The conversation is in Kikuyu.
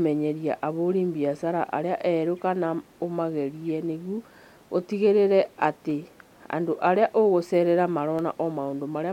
kũmenyeria ahũri biacara arĩa erũ kana ũmagerie nĩguo ũtigĩrĩre atĩ andũ arĩa ũgũceerera marona o maũndũ marĩa